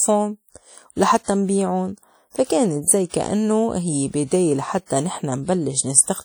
نقطُفُن ولحتّى نبيعُن فا كانت زي كأنّو هيّ بداية لحتّى نحن نبلّش نستخدم